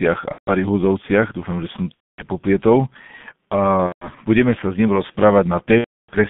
a Parihuzovciach. Dúfam, že som to nepoplietol a budeme sa s ním rozprávať na tému